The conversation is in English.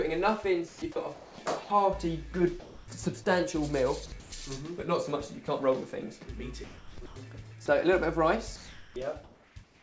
putting enough in so that you've got a hearty, good, substantial meal, mm -hmm. but not so much that you can't roll the things. Meaty. Mm -hmm. So a little bit of rice. Yeah.